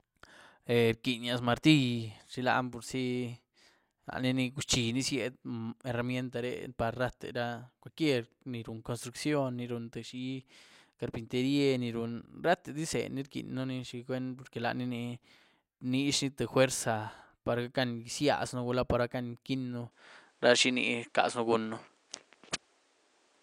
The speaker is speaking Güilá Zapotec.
rquinyiaz martigllí chilan purzi, lanini guc´chi zied herramienta re par rate ra cualquier ni run construcción, ni run tïé zhi carpinteríe. ni run ratediz zeny ni rquieëni, xicwuen, por que lanini rniezhní tïé juerza par gac´gan izyiazën gula par gac´gan quienyën ra xini rcazën gunën.